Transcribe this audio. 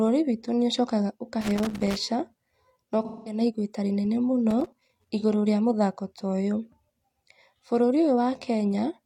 bũrúri witũ nĩ ũcokaga ũkaheo mbeca na na igweta rĩnene mũno igũrũ rĩa mũthako ta ũyũ. Bũrũri ũyũ wa Kenya